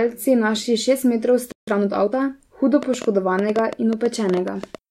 našli šest metrov stran od avta, hudo poškodovanega in opečenega.